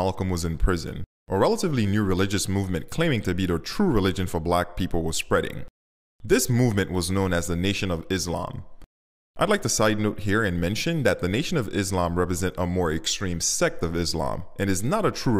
Malcolm was in prison, a relatively new religious movement claiming to be the true religion for black people was spreading. This movement was known as the Nation of Islam. I'd like to side note here and mention that the Nation of Islam represent a more extreme sect of Islam and is not a true